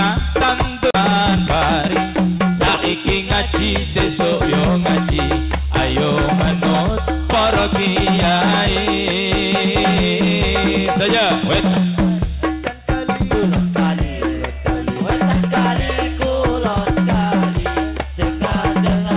تندران pari Saiki ngaji سيسو يو ngaji ayo manut para kiai saja wetan